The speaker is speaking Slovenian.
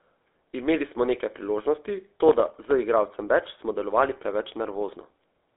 Imeli smo nekaj priložnosti, toda z igralcem več smo delovali preveč nervozno.